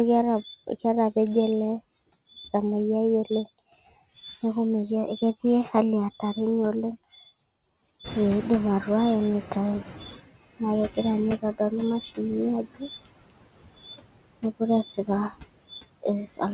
ketapeje ele tamoyiai oleng neaku ketii hali hatarini oleng. Keidim atua anytime naa kegira ninye aitodolu nimashinini ajo mokure easita